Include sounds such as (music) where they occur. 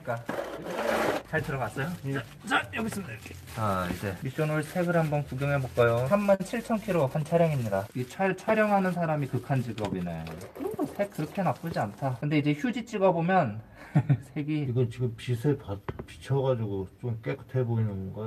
잘 들어갔어요? 예. 자, 자, 여기 있습니다 이렇게 자 이제 미션홀 스을 한번 구경해 볼까요? 37,000km 한 차량입니다 이 차, 촬영하는 사람이 극한 직업이네 색 그렇게 나쁘지 않다 근데 이제 휴지 찍어보면 (laughs) 색이 이거 지금 빛에 바, 비춰가지고 좀 깨끗해 보이는 건가요